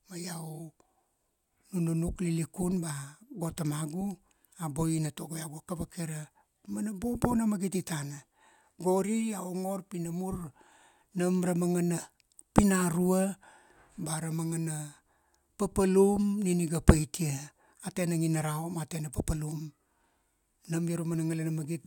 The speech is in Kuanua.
Ma iau, nununuk lilikun ba, go tamagu a boina togo iau ga kavake ra mana bobona magiti tana. Gori iau ngor pi na mur nam ra mangana pinarua ba ra mangana papalum nin iga paitia, a tena nginarau ma a tena papalum. Nam ia ra umana ngalana magit